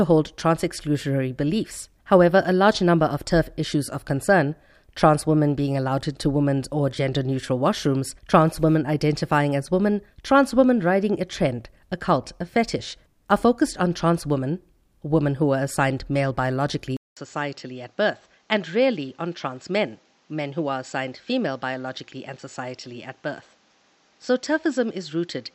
hold trans exclusionary beliefs. However, a large number of TERF issues of concern, trans women being allowed into women's or gender neutral washrooms, trans women identifying as women, trans women riding a trend, a cult, a fetish, are focused on trans women, women who are assigned male biologically and societally at birth, and rarely on trans men, men who are assigned female biologically and societally at birth. So TERFism is rooted